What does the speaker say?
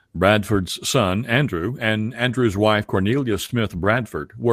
Bradford's son, Andrew, and Andrew's wife Cornelia Smith Bradford were